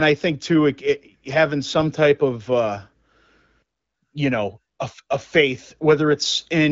I think too, it, it, having some type of, uh, you know, a, a faith, whether it's